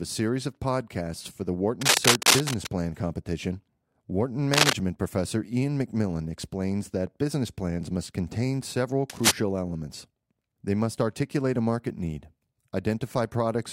a series of podcasts for the Wharton CERT Business Plan Competition, Wharton Management Professor Ian MacMillan explains that business plans must contain several crucial elements. They must articulate a market need, identify products